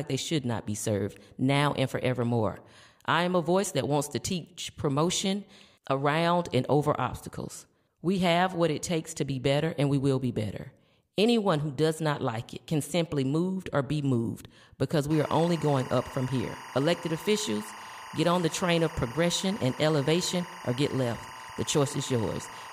they should not be served now and forevermore. I am a voice that wants to teach promotion around and over obstacles. We have what it takes to be better, and we will be better. Anyone who does not like it can simply move or be moved because we are only going up from here. Elected officials, Get on the train of progression and elevation or get left. The choice is yours.